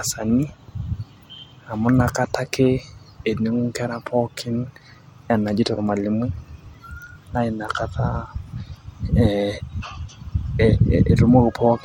darasani amu inakata ake ening'u nkera pookin enajeito ormalimui. naa inakata etumoki pookin